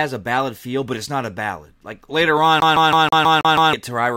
has a ballad feel, but it's not a ballad. Like later on get to I